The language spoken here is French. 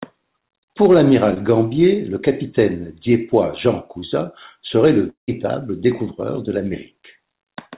Pour l'amiral Gambier, le capitaine dieppois Jean Cousin serait le véritable découvreur de l'Amérique.